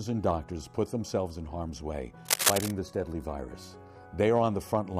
and doctors put themselves in harm's way, fighting this deadly virus. They are on the front